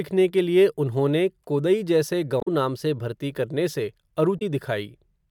लिखने के लिए उन्होंने, कोदई जैसे नाम से भरती करने से, अरुचि दिखाई